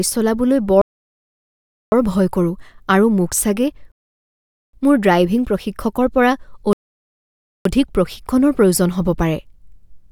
চলাবলৈ বৰ ভয় কৰোঁ আৰু মোক চাগে মোৰ ড্ৰাইভিং প্ৰশিক্ষকৰ পৰা অধিক প্ৰশিক্ষণৰ প্ৰয়োজন হ'ব পাৰে।